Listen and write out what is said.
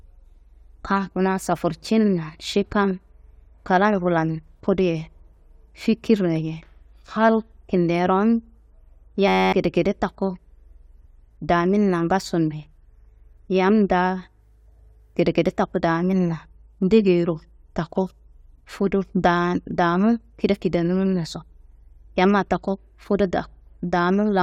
Kam kuna safurcinna ši kam klangu lankudu ye, fikirra ye hal kinderom yam gedegede taku daminna ngaso noyi, yam daa gedegede taku daminna degeyiro taku fudu danun kidaa kidenunnaso, yam taku fudu damu